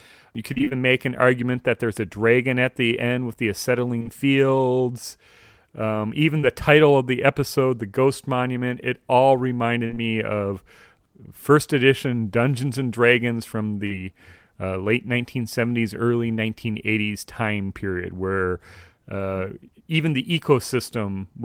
You could even make an argument that there's a dragon at the end with the acetylene fields. Um, even the title of the episode, The Ghost Monument, it all reminded me of first edition Dungeons and Dragons from the uh, late 1970s, early 1980s time period where uh, even the ecosystem